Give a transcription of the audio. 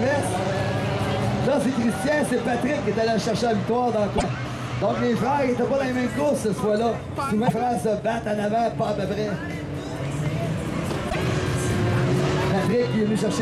l'inverse. Là, c'est Christian, c'est Patrick qui est allé chercher la victoire dans la course Donc les frères n'étaient pas dans les mêmes courses ce soir là Souvent, frères se battent en avant, pas à peu près. Patrick il est venu chercher